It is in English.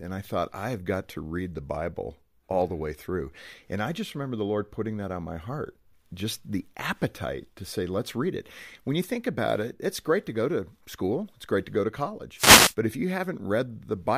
and I thought, I've got to read the Bible all the way through. And I just remember the Lord putting that on my heart just the appetite to say, let's read it. When you think about it, it's great to go to school, it's great to go to college. But if you haven't read the Bible,